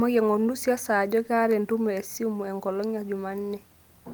engor nusu ee saa ajoo kaata entumo esimu enkolong ee jumanne